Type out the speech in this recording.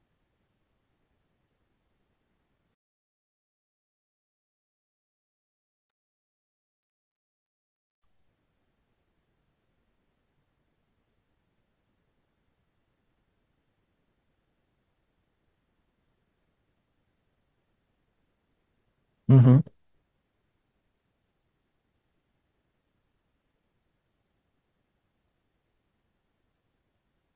ujú.